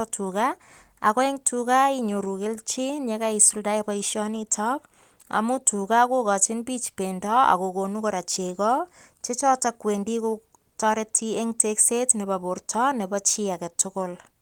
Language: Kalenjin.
tuga, ako eng tuga inyoru kelchin ye kaisuldae boisionitok amun tuga kokochin biik pendo ako kokonu kora chego chechoto wendi kotoreti eng tekset nebo borto nebo chi age tugul.